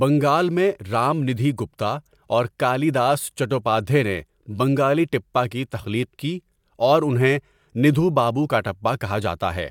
بنگال میں، رام ندھی گپتا اور کالی داس چٹوپادھے نے بنگالی ٹپّا کی تخلیق کی اور انہیں ندھو بابو کا ٹپّا کہا جاتا ہے۔